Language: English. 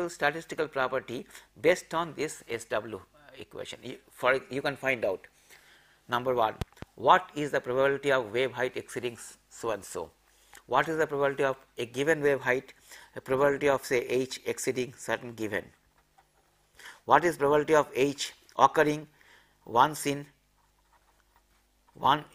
statistical property based on this SW equation. You, for you can find out number 1 what is the probability of wave height exceeding so and so what is the probability of a given wave height a probability of say h exceeding certain given what is probability of H occurring once in 1